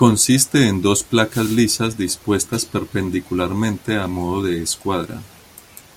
Consiste en dos placas lisas dispuestas perpendicularmente, a modo de escuadra.